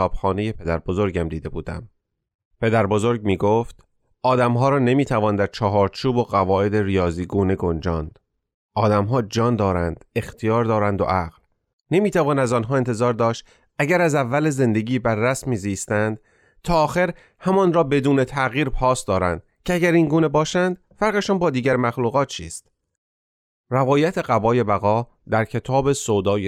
کتابخانه پدر بزرگم دیده بودم پدر بزرگ می گفت آدم ها را نمی توان در چهارچوب و قواعد گونه گنجاند آدم ها جان دارند اختیار دارند و عقل نمی توان از آنها انتظار داشت اگر از اول زندگی بر رسمی زیستند تا آخر همان را بدون تغییر پاس دارند که اگر این گونه باشند فرقشان با دیگر مخلوقات چیست روایت قبای بقا در کتاب سودای